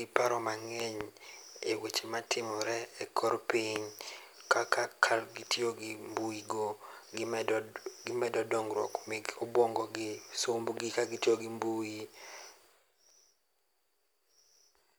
gi paro ma ngeny e weche ma timore e kor piny kaka gi tiyo gi mbui go gi medo dongruok mag obuongo somb gi ka gi tiyo gi mbui